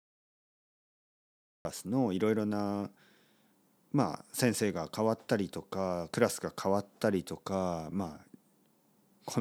僕ラスのいろいろな、まあ、先生が変わったりとかクラスが変わったりとか、まあ、こ